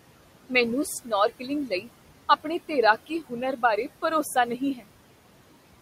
ਮੈਨੂੰ ਸਨੌਰਕਲਿੰਗ ਲਈ ਆਪਣੇ ਤੈਰਾਕੀ ਹੁਨਰ ਬਾਰੇ ਭਰੋਸਾ ਨਹੀਂ ਹੈ।